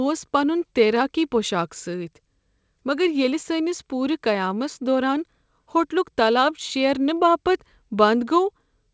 اوس پنن تیراکی پوشاک سۭتۍ مگر ییٚلہ سٲنس پوٗرٕ قیامس دوران ہوٹلک تالاب شیرنہٕ باپت بند گوٚو،